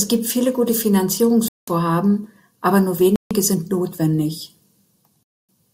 gibt viele gute Finanzierungsvorhaben, aber nur wenige sind notwendig.